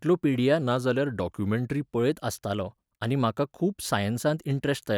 encyclopaedia ना जाल्यार documentary पळयत आसतालों, आनी म्हाका खूब सायन्सांत इंटरॅस्ट